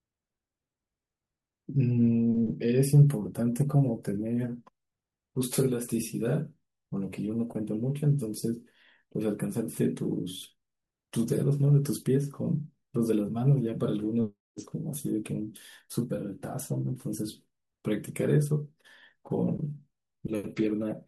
Mm, es importante como tener justo elasticidad, con lo que yo no cuento mucho. Entonces, pues alcanzarte tus tus dedos, ¿no? De tus pies con los de las manos, ya para algunos es como así de que un súper retazo, ¿no? Entonces, practicar eso con la pierna